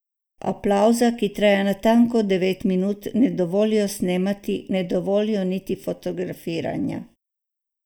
Aplavza, ki traja natanko devet minut, ne dovolijo snemati, ne dovolijo niti fotografiranja.